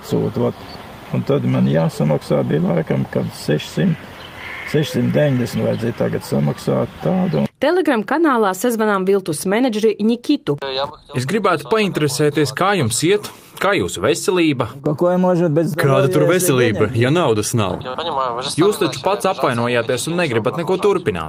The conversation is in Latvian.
atsūta, un tad man jāsamaksā bija laikam, kad 600, 690 vajadzēja tagad samaksāt tādu. Telegram kanālā sazvanām viltus menedžeri Nikitu. Es gribētu painteresēties, kā jums iet. Kā jūsu veselība? Kāda tur veselība, ja naudas nav? Jūs taču pats apvainojāties un negribat neko turpināt.